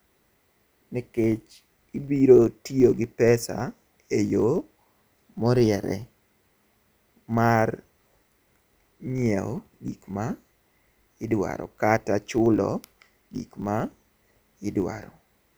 nikech ibiro tiyo gi pesa e yo moriere mar nyie'wo gik ma idwaro kata chulo gik ma idwaro.